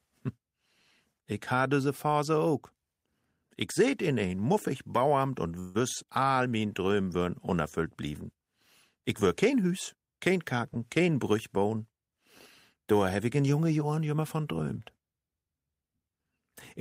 Hm. Ich ha diese Phase ook. Ich seht in ein muffig Bauamt und wüss, all mein Dröm würn unerfüllt blieben. Ich wür kein Hüs, kein Kaken, kein Brüchbauen ich in junge Joren jümmer von drömt.